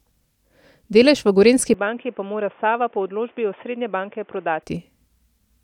Delež v Gorenjski banki pa mora Sava po odločbi osrednje banke, prodati.